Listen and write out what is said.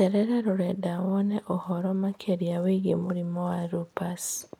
Cerera rũrenda wone ũhoro makĩria wĩgiĩ mũrimũ wa lupus